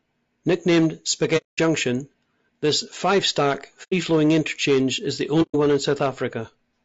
Nicknamed "Spaghetti Junction", this five-stack free-flowing interchange is the only one in South Africa.